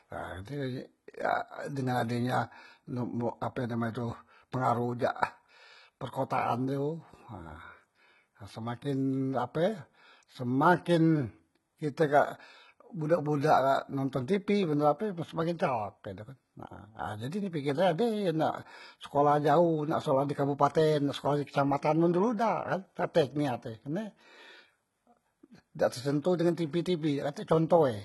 Ha tu yak dengan adenya nuk mu ape name e tu pengaruh jak perkotaan tu, ha semakin ape semakin kite kak budak- budak kak nonton tipi maen hp semakin calak he tu kan, nah jadi di pikir e ade nak sekolah jaoh, nak sekolah di kabupaten, nak sekolah di kecamatan, man dulu dak kan, dak tek niat e kerne dak te sentuh dengan tipi- tipi dak tek contoh e.